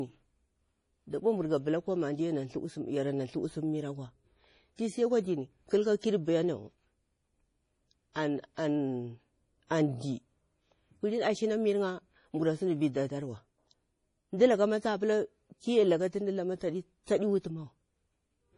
tunka kir bello an di kulini ashina miringa mbura sin data ri wa mdalaka ki var laka tu mda lama ta pila taɗi wutu mawa